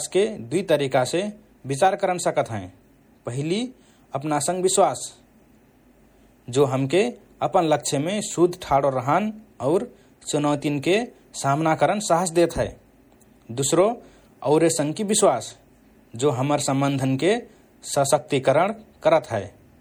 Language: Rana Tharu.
दुई तरिकासे विचार करन सकत हएँ, पहिलि अपनासँग विश्वास, जो हमके अपन लक्ष्यमे सुध ठाडो रहन और चुनौतीन्के सामना करन साहस देत हए । दुसरो औरेसँगकि विश्वास, जो हमर सम्बन्धनके सशक्तिकरण करत हए ।